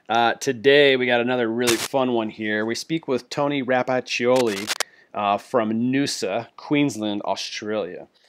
Uh, today, we got another really fun one here. We speak with Tony Rappacioli uh, from Noosa, Queensland, Australia.